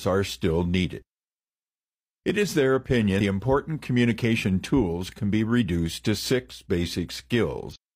are still needed. It is their opinion the important communication tools can be reduced to six basic skills,